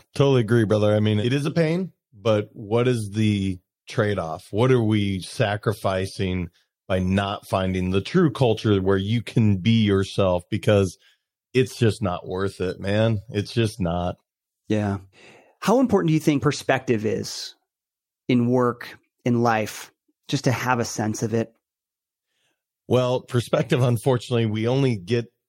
totally agree, brother. I mean, it is a pain, but what is the trade off? What are we sacrificing by not finding the true culture where you can be yourself? Because it's just not worth it, man. It's just not. Yeah. How important do you think perspective is in work, in life, just to have a sense of it? Well, perspective, unfortunately, we only get